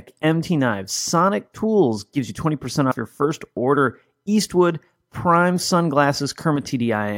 MT Knives, Sonic Tools gives you 20% off your first order, Eastwood, Prime Sunglasses, Kerma TDI,